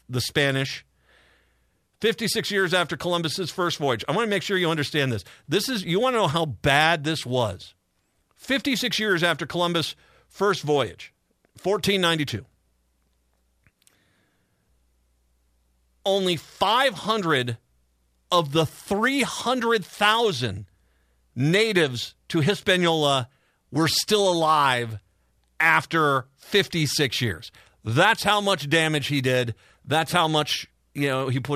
the Spanish. 56 years after Columbus's first voyage. I want to make sure you understand this. This is you want to know how bad this was. 56 years after Columbus' first voyage, 1492. Only 500 of the 300,000 natives to Hispaniola we're still alive after 56 years. That's how much damage he did. That's how much, you know, he put